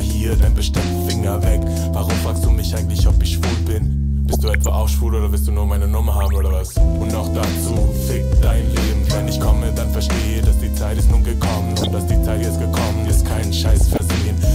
etwa auch schwul oder willst du nur meine Nummer haben oder was? Und noch dazu, fick dein Leben. Wenn ich komme, dann verstehe, dass die Zeit ist nun gekommen und dass die Zeit jetzt gekommen ist. Kein Scheiß für